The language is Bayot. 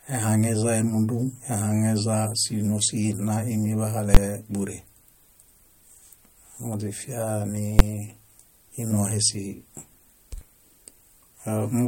Ehaŋeza émundu, ehaŋeza sínosihi nna iimibahale búree. Moźifia nii ínohesihi.